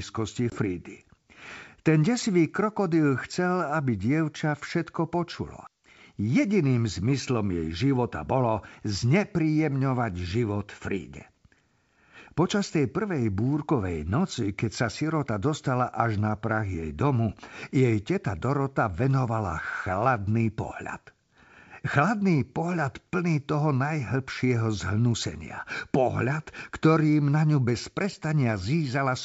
blízkosti Fridy. Ten desivý krokodil chcel, aby dievča všetko počulo. Jediným zmyslom jej života bolo znepríjemňovať život Fríde. Počas tej prvej búrkovej noci, keď sa sirota dostala až na prah jej domu, jej teta Dorota venovala chladný pohľad. Chladný pohľad plný toho najhlbšieho zhnusenia. Pohľad, ktorým na ňu bez prestania zízala